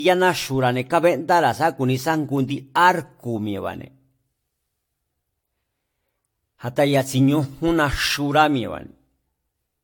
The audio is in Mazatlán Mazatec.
yanaxu̱ra̱, kábéndára̱ sá ku̱ni sá jngu ndi árku̱ mi̱e̱ba̱ne̱, a̱ta ya̱ tsi̱ñujún naxurá mi̱e̱ba̱ne̱,